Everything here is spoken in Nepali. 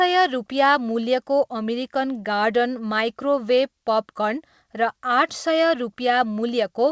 सय रुपियाँ मूल्यको अमेरिकन गार्डन माइक्रोवेभ पपकर्न र आठ सय रुपियाँ मूल्यको